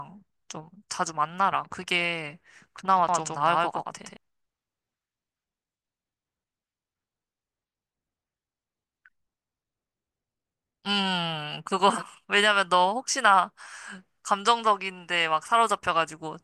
좀 자주 만나라. 그게 그나마 좀 나을 것 같아. 음, 그거. 왜냐면 너 혹시나 감정적인데 막 사로잡혀가지고